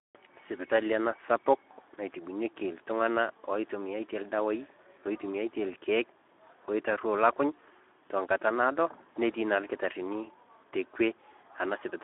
Sipitali ena sapuk natibieki iltung'anak kintumiya iyie ildawaii, oitumiya iyie irkiek oitaruo Ilakuny' teng'ata naado oleng' naa etii ilkitarrini te kwe ena